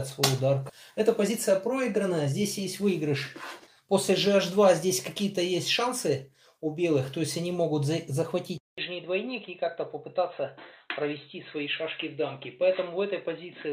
свой удар как Эта позиция проиграна, здесь есть выигрыш. После GH2 здесь какие-то есть шансы у белых, то есть они могут захватить нижний двойник и как-то попытаться провести свои шашки в дамке. Поэтому в этой позиции